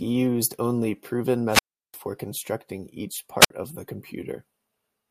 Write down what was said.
He used only proven for constructing each part of the computer.